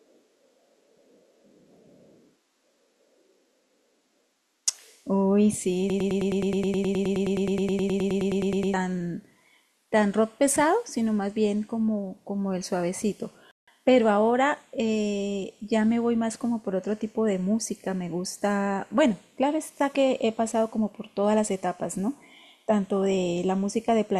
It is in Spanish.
Uy, sí, tan tan rock pesado, sino más bien como, como el suavecito. Pero ahora eh, ya me voy más como por otro tipo de música, me gusta, bueno, claro está que he pasado como por todas las etapas, ¿no? Tanto de la música de